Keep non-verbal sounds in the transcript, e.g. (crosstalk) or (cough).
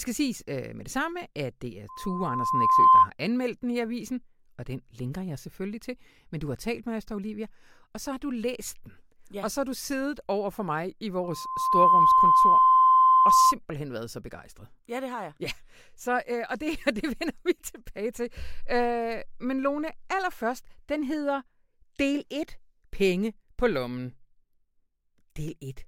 skal siges øh, med det samme, at det er Tue Andersen Eksø, der har anmeldt den i avisen, og den linker jeg selvfølgelig til, men du har talt med Asta Olivia, og så har du læst den. Ja. Og så har du siddet over for mig i vores storrumskontor og simpelthen været så begejstret. Ja, det har jeg. Ja, så, øh, og det, (laughs) det vender vi tilbage til. Øh, men Lone, allerførst, den hedder Del 1. Penge på lommen. Del 1.